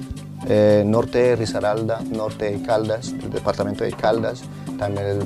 Eh, norte de Risaralda, norte de Caldas, el departamento de Caldas, también el,